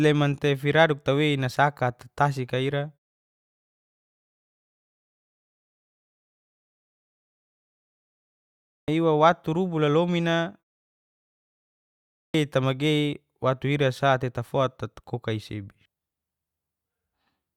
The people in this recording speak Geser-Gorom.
leman tewiraduk tawi inasakat tasika ira me iwawa watu rubula lomina magei ta magei watu ira tafot takokai sebi.